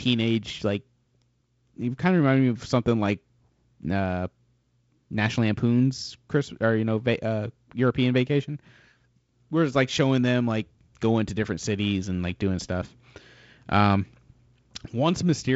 teenage like. You kind of remind me of something like uh, National Lampoon's Christmas or you know va- uh, European Vacation, where it's like showing them like going to different cities and like doing stuff. Um, once Mysterio